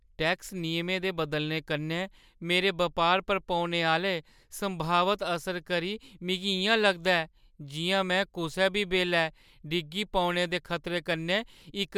tax नियमें दे बदलने कन्नै मेरे बपारै पर पौने आह्‌ले संभावत असरै करी मिगी इ'यां लगदा ऐ जिʼयां में कुसै बी बेल्लै डिग्गी पौने दे खतरे कन्नै इक